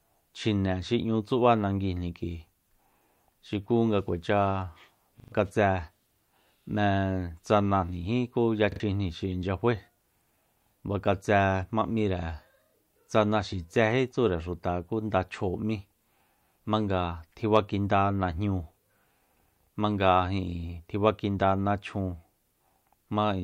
chjine xi 'ñu tsub'á nanguijni k'ui xuku nga kuacha fak'atse 'me tsa najnijí kú yachjinjni xi inchya fae fak'atse jma m'íre tsa naxits'ejí tsure xuta ku ndachjo m'í jmanga tjifakinda najñúu jmanga ijin tji fakinda nachjun jma